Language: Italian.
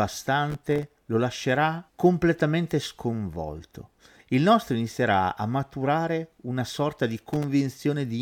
devastante, lo lascerà completamente sconvolto. Il nostro inizierà a maturare una sorta di convinzione di